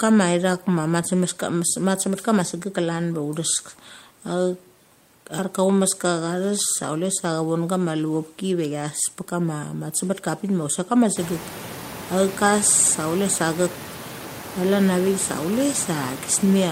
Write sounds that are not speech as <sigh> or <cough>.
kama ithak matse manaska ma segek <hesitation> klan <unintelligible> eraka athusmeska chathes sa chule sa cha von ga ma levep ki de ve chas pet kama matse met kama matse metka pik ma usek kama segek. Achek kas sa chule sa achek chalan a vik sa chule gisnecha